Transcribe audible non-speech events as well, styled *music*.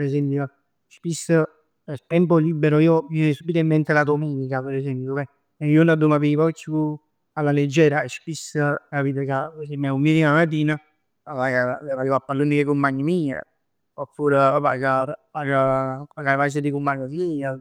esempio spisso nel tempo libero, mi viene subito in mente la domenica, per esempio, dove è nu juorn arò m' piglio nu poc 'e chiù alla leggera. Spiss capita ca 'a dumeneca matin *hesitation* vag a jucà a pallon cu 'e cumpagn mij. Oppure vag vag *hesitation* 'a cas d' 'e cumpagn mij